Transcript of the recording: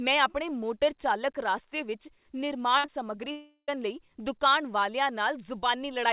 ਮੈਂ ਆਪਣੇ ਮੋਟਰ ਚਾਲਕ ਰਾਸਤੇ ਵਿੱਚ ਨਿਰਮਾਣ ਸਮੱਗਰੀ ਲਈ ਦੁਕਾਨ ਵਾਲਿਆਂ ਨਾਲ ਜ਼ੁਬਾਨੀ ਲੜਾਈ